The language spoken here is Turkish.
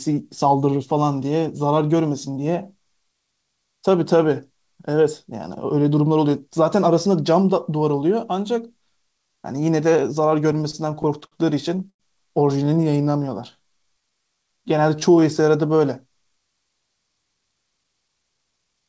birisi saldırır falan diye zarar görmesin diye. Tabii tabii. Evet yani öyle durumlar oluyor. Zaten arasında cam da duvar oluyor ancak yani yine de zarar görmesinden korktukları için orijinalini yayınlamıyorlar. Genelde çoğu eserde de böyle.